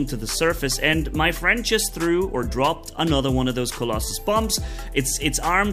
to the surface, and my friend just threw or dropped another one of those Colossus bombs. It's, it's armed,